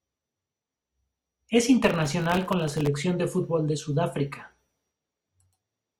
Es internacional con la selección de fútbol de Sudáfrica.